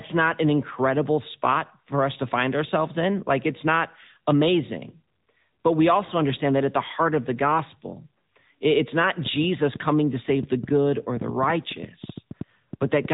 not an incredible spot for us to find ourselves in? Like, it's not amazing. But we also understand that at the heart of the gospel, it's not Jesus coming to save the good or the righteous but that